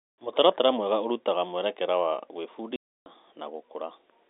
Mũtaratara mwega ũrutaga mwerekera wa gwĩbundithia na gũkũra.